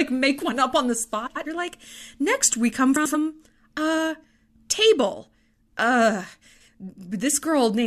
like make one up on the spot. You're like, next we come from uh table. Uh this girl